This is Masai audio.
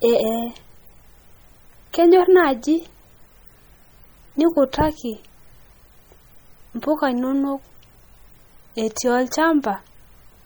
kenyor nai nikutaki mpuka inonok etii olchamba